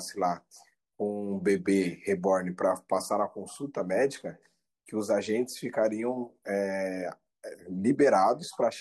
lá com um bebê reborn para passar na consulta médica, que os agentes ficariam é liberados para